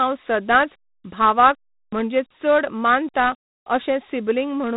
हांव सदांच भावाक म्हणजे चड मानता अशे सिबलींग म्हणून.